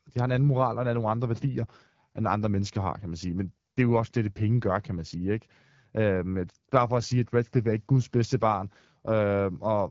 de har en anden moral og nogle andre værdier, end andre mennesker har, kan man sige. Men det er jo også det, det penge gør, kan man sige, ikke? Øhm, bare for at sige, at Radcliffe er ikke Guds bedste barn, øhm, og